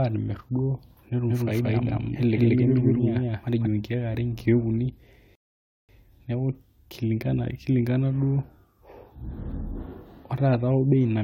aatimirr duo netum faida amu kelelek emiri orkunuyia obo matejo nkiek are, nkiek uni kulingana duo taata o bei